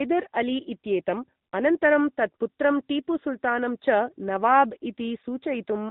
हैदर् अली इत्येतं, अनन्तरं तत्पुत्रं टीपु सुल्तानं च नवाब इति सूचयितुं